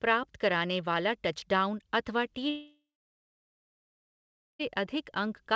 प्राप्त कराने वाला टचडाउन अथवा टी अधिक अंक का